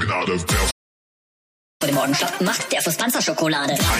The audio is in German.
Gnade. Wer vor dem Morgen macht, der fürs Panzerschokolade. 3,